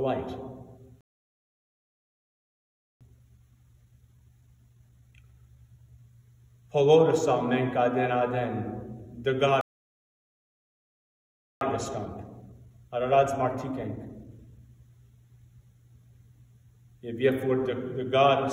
light. Բոլորս ամենք ադեն ադեն դգար գսկանք, հարարած մարդիկ ենք։ Եվ երբ որ դգար